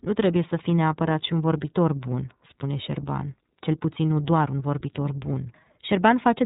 nu trebuie să fii neapărat și un vorbitor bun, spune Șerban. Cel puțin nu doar un vorbitor bun. Șerban face